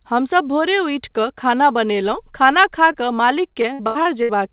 हमसब भोरे उठि कऽ खाना बनौलहुँ, खाना खा कऽ मालिककेँ बाहर जयबाक